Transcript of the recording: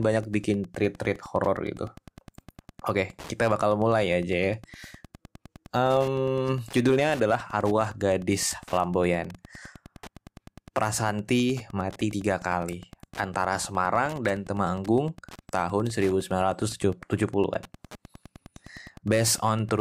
banyak bikin tweet-tweet horror gitu. Oke, kita bakal mulai aja ya. Um, judulnya adalah Arwah Gadis Flamboyan. Prasanti mati tiga kali antara Semarang dan Temanggung tahun 1970-an based on true